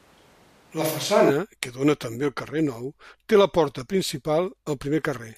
La façana, que dóna també al carrer Nou, té la porta principal al primer carrer.